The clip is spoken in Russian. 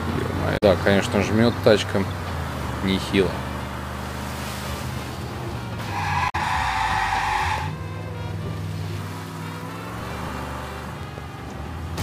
Да, конечно, жмет тачка нехило.